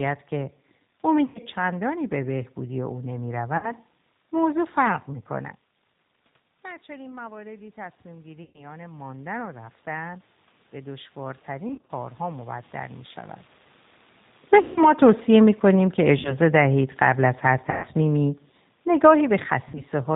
که امید چندانی به بهبودی او نمی رود، موضوع فرق می کند. در چنین مواردی تصمیم گیری میان ماندن و رفتن به دشوارترین کارها مبدل می شود. به شما توصیه می کنیم که اجازه دهید قبل از هر تصمیمی نگاهی به خصیصه